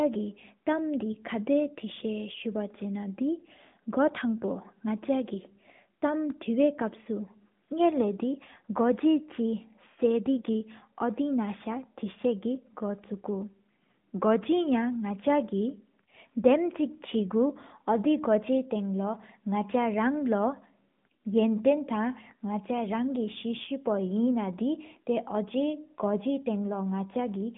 གོ་ཐང་བོ་ནག་ཆ་གི་རྐྱེན་གཏམ་བསྟེན་དེ་འདིར་ཁབ་བསྐྲུན། གོ་ཟེ་བཅུ་རྩ་གཅིག་སེའུ་གི་ཨོ་སྒྱུས་ན་སྲུབ་གི་གོ་མི་ཡང། གོ་ཟེ་ཡང་ན་ཆ་གི་ཐེམ་གཅིག་བཅོ་ལོ་ཐིག་མེད། དོན་དུ་གི་གི་ཐང་ལོ་ནག་ཆའམ་མངྒི་རམྶ་ནུ་འཐོུམ་ཐེན། ན་ཆ་རང་ལོ་སྲེ་བར་ཕྱོགས་འི་ངའི་ཚོགས་སྒྱུས་འོ་རེ། ཐང་གི་ལོ་དེ་ཉི་དང་ན་ཐེམ་དི་བུ་ལྷག་། ཐེ་ཕྱིན་ཨིན་ཧེད་མ་གདེ་ནག་ཆ་གི་གོ་སྤྲེགས་འགུས།